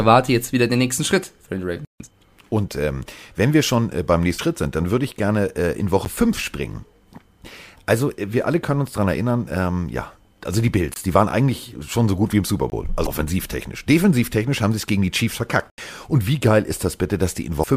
erwarte jetzt wieder den nächsten Schritt für den Ravens. Und ähm, wenn wir schon äh, beim nächsten Schritt sind, dann würde ich gerne äh, in Woche 5 springen. Also äh, wir alle können uns daran erinnern, ähm, ja, also die Bills, die waren eigentlich schon so gut wie im Super Bowl, also offensivtechnisch. Defensivtechnisch haben sie es gegen die Chiefs verkackt. Und wie geil ist das bitte, dass die in